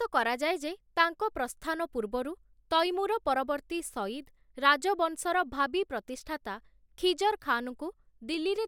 କରାଯାଏ ଯେ ତାଙ୍କ ପ୍ରସ୍ଥାନ ପୂର୍ବରୁ, ତୈମୁର ପରବର୍ତ୍ତୀ ସୟିଦ, ରାଜବଂଶର ଭାବୀ ପ୍ରତିଷ୍ଠାତା ଖିଜର ଖାନଙ୍କୁ, ଦିଲ୍ଲୀରେ